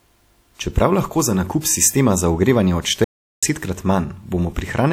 Čeprav lahko za nakup sistema za ogrevanje odštejemo desetkrat manj, bomo prihranek